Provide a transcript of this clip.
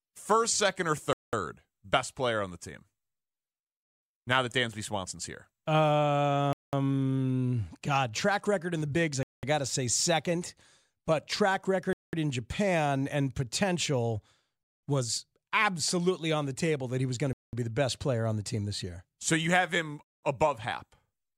first, second, or third best player on the team? Now that Dansby Swanson's here, um, God, track record in the bigs, I got to say second, but track record in Japan and potential was absolutely on the table that he was going to be the best player on the team this year. So you have him above Happ.